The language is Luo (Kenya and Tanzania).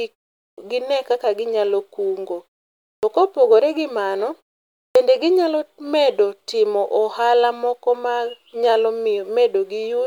gine kaka ginyalo kungo. kopogore gi mano bende ginyalo medo timo ohala moko manyalo medo gi